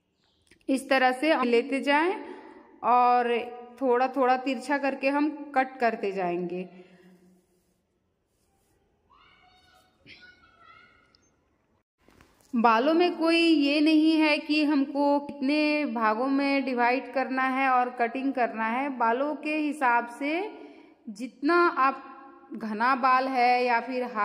इस तरह से लेते जाएं और थोड़ा थोड़ा तिरछा करके हम कट करते जाएंगे बालों में कोई ये नहीं है कि हमको कितने भागों में डिवाइड करना है और कटिंग करना है बालों के हिसाब से जितना आप घना बाल है या फिर